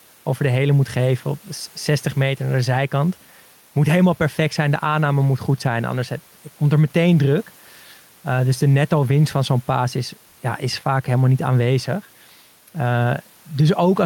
over de hele moet geven op 60 meter naar de zijkant. Moet helemaal perfect zijn, de aanname moet goed zijn, anders heb, komt er meteen druk. Eh, dus de netto winst van zo'n paas is, ja, is vaak helemaal niet aanwezig. Eh, dus ook